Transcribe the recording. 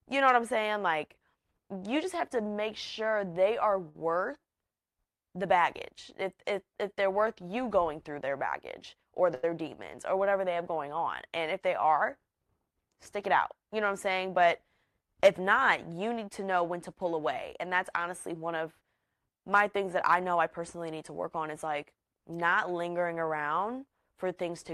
you know what I'm saying? Like, you just have to make sure they are worth the baggage, if, if, if they're worth you going through their baggage or their demons or whatever they have going on. And if they are, stick it out. You know what I'm saying? But if not, you need to know when to pull away. And that's honestly one of my things that I know I personally need to work on is like not lingering around for things to